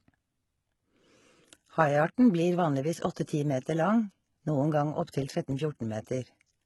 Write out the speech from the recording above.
Haiarten blir vanligvis åtte-ti meter lang, noen gang opptil 13-14 meter.